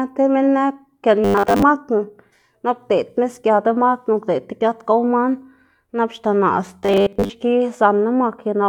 tib minn inë kiaꞌnña demakná, nap kwdeꞌd nis gia demakná kwdeꞌd ti giat gow man, nap axta naꞌ sdedná xki zanná mak y nap